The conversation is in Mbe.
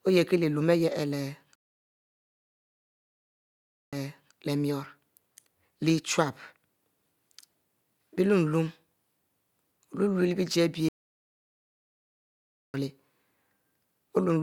oh yeh kie ilume yeh leh mie urro leh iquepie ari luum-luum ogle-lelu leh bie jiie ari iwum-wum,